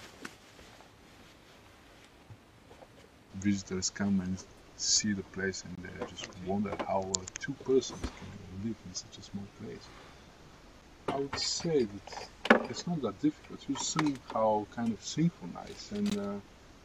Visitors come and see the place and I just wonder how uh, two persons can live in such a small place. I would say that it's not that difficult. You somehow kind of synchronize and uh,